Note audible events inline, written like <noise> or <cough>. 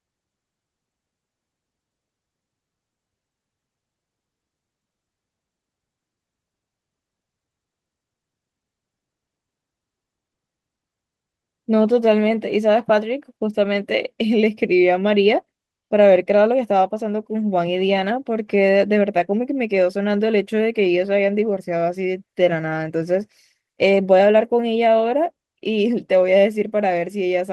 No, totalmente. Y sabes, Patrick, justamente <laughs> le escribí a María para ver qué era lo que estaba pasando con Juan y Diana, porque de, de verdad como que me quedó sonando el hecho de que ellos se habían divorciado así de la nada. Entonces, eh, voy a hablar con ella ahora y <laughs> te voy a decir para ver si ella